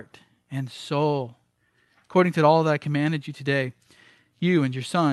and soul, according to all that I commanded you today, you and your sons